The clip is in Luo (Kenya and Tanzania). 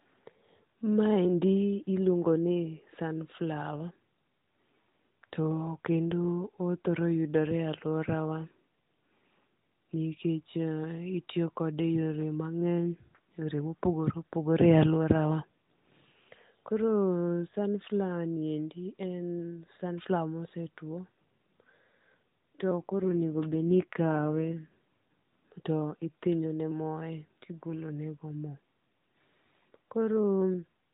Ma endi iluongo ni sunflower. To kendo othoro yudore e aluora wa nikech itiyo kode e yore mang'eny, yore mopogore opogore e aluora wa. Koro sunflower ni endi en sunflower mose tuo. To koro onego bed ni ikawe to ithinyo ne moe to igolo ne go mo. Koro